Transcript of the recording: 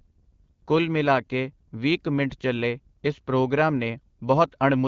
ਕੁੱਲ ਮਿਲਾ ਕੇ ਵੀਹ ਕ ਮਿੰਟ ਚੱਲੇ ਇਸ ਪ੍ਰੋਗਰਾਮ ਨੇ ਬਹੁਤ ਅਣਮੁੱਲੀ